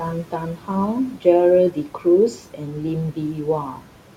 Tan Tarn How Gerald De Cruz and Lee Bee Wah